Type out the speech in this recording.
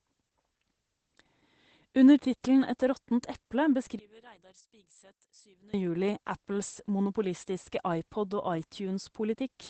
Under tittelen "Et råttent eple" beskriver Reidar Spigseth 7. juli Apples monopolistiske iPod- og iTunes-politikk.